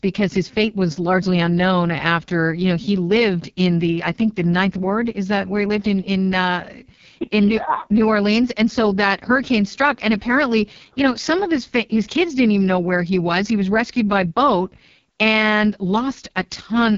because his fate was largely unknown after you know he lived in the I think the ninth ward is that where he lived in in uh, in yeah. New, New, Orleans and so that hurricane struck and apparently you know some of his fa- his kids didn't even know where he was he was rescued by boat and lost a ton